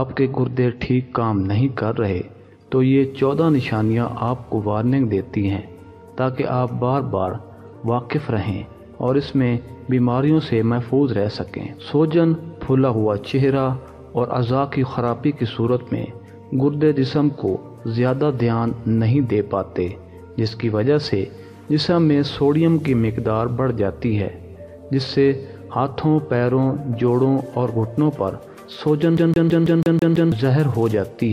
आपके गुर्दे ठीक काम नहीं कर रहे तो ये चौदह निशानियाँ आपको वार्निंग देती हैं ताकि आप बार बार वाकिफ रहें और इसमें बीमारियों से महफूज रह सकें सोजन फूला हुआ चेहरा और अज़ा की खराबी की सूरत में गुर्दे जिसम को ज़्यादा ध्यान नहीं दे पाते जिसकी वजह से जिसम में सोडियम की मकदार बढ़ जाती है जिससे हाथों पैरों जोड़ों और घुटनों पर सोजन जहर हो जाती